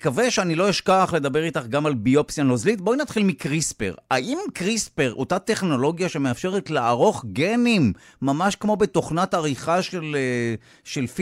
מקווה שאני לא אשכח לדבר איתך גם על ביופסיה נוזלית. לא בואי נתחיל מקריספר. האם קריספר, אותה טכנולוגיה שמאפשרת לערוך גנים, ממש כמו בתוכנת עריכה של, אה, של